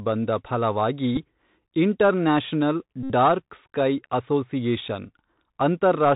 ಬಂದ ಫಲವಾಗಿ international dark sky association ಅಂತಾರಾಷ್ಟ್ರೀಯ